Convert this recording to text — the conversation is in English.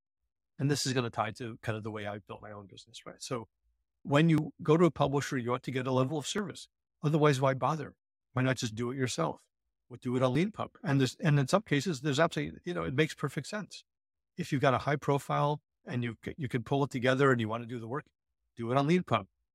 And this is going to tie to kind of the way I built my own business, right? So when you go to a publisher, you ought to get a level of service. Otherwise, why bother? Why not just do it yourself? Well, do it on LeanPub? And there's and in some cases, there's absolutely you know it makes perfect sense. If you've got a high profile and you you can pull it together and you want to do the work, do it on LeanPub.